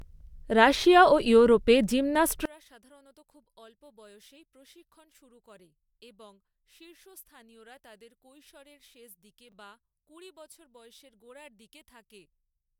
Russia ও ইউরোপে জিমন্যাস্টরা সাধারণত খুব অল্প বয়সেই প্রশিক্ষণ শুরু করে এবং শীর্ষস্থানীয়রা তাদের কৈশোরের শেষদিকে বা কুড়ি বছর বয়সের গোড়ার দিকে থাকে।